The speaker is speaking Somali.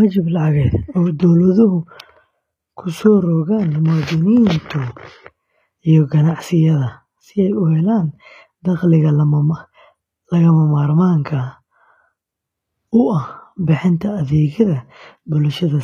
waajib lacageed oo ay dowladuhu ku soo rogaan muwaadiniinta iyo ganacsiyada, si ay u helaan dakhliga lagama maarmaanka u ah bixinta adeegyada bulshada